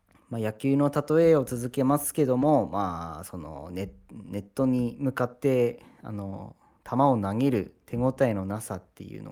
まあ、野球の例えを続けますけども、まあ、そのネットに向かってあの球を投げる手応えのなさっていうの